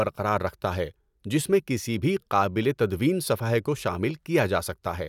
برقرار رکھتا ہے جس میں کسی بھی قابل تدوین صفحہ کو شامل کیا جا سکتا ہے۔